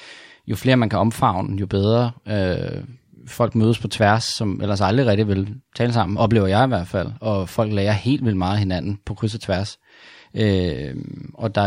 jo flere man kan omfavne, jo bedre. Øh, folk mødes på tværs, som ellers aldrig rigtig vil tale sammen, oplever jeg i hvert fald. Og folk lærer helt vildt meget hinanden på kryds og tværs. Øh, og der er